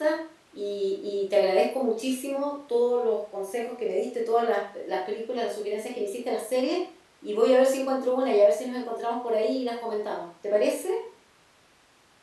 y, y te agradezco muchísimo todos los consejos que me diste, todas las, las películas, las sugerencias que me hiciste, las series, y voy a ver si encuentro una y a ver si nos encontramos por ahí y las comentamos. ¿Te parece?